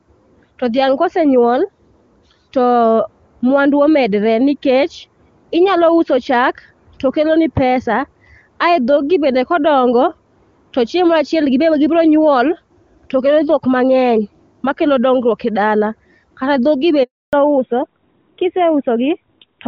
to dhiang' kosenyuol to mwandu omedre nikech inyalo uso chak tokeloni pesa. Ae dhogi bende kodongo to chieng' moro achiel gibiro nyuol to kelo dhok mang'eny makelo dongruok e dala. Kata dhogi bende uso, to kiseusogi to